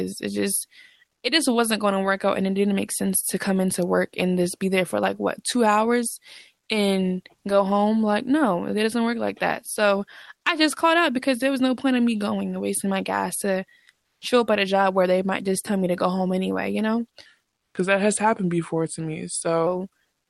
because it just it just wasn't going to work out and it didn't make sense to come into work and just be there for like what two hours and go home like no it doesn't work like that so i just called out because there was no point in me going and wasting my gas to show up at a job where they might just tell me to go home anyway you know because that has happened before to me so